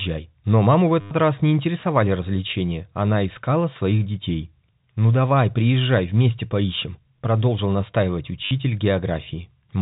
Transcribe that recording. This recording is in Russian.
Но маму в этот раз не интересовали развлечения, она искала своих детей. «Ну давай, приезжай, вместе поищем», – продолжил настаивать учитель географии.